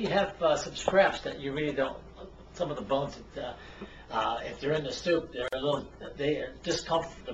you have uh, some scraps that you really don't, some of the bones that, uh, uh, if they're in the soup, they're a little, they are discomfortable